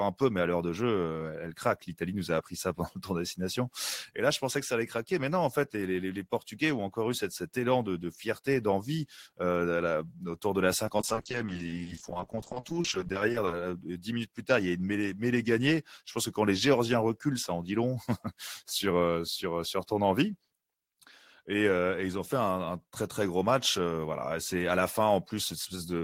un peu, mais à l'heure de jeu, euh, elles craquent. L'Italie nous a appris ça pendant le destination. Et là, je pensais que ça allait craquer, mais non, en fait, les, Portugais ont encore eu cette, cet élan de, fierté, d'envie. Euh, autour de la 55e, ils, font un contre en touche. Derrière, dix minutes plus tard, il y a une mêlée, gagnée. Je pense que quand les Géorgiens reculent, ça en dit long sur sur sur ton envie. Euh, et, ils ont fait un, un très très gros match. Euh, voilà, c'est à la fin en plus cette espèce de